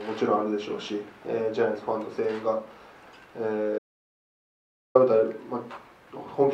ももちろんあるでしょうし、えー、ジャイアンツファンの声援がえたら、まあ、本